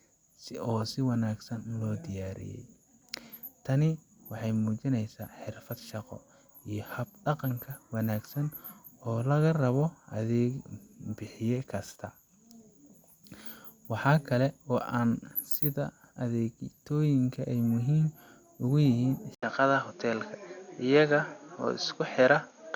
oo si wanaagsan loo diyaariyey. Tani waxay muujinaysaa xirfad shaqo iyo hab dhaqan wanaagsan oo laga rabo adeeg bixiye kasta. Waxa kale oo aan arkaa sida adeegtooyinku ay muhiim ugu yihiin shaqada hoteelka iyagaa isku xira